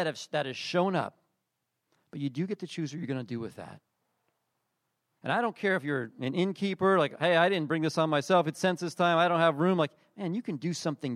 have, that has shown up. But you do get to choose what you're going to do with that. And I don't care if you're an innkeeper, like, hey, I didn't bring this on myself. It's census time. I don't have room. Like, man, you can do something